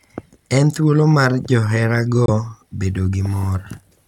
En thuolo mar joherago bedo gi mor.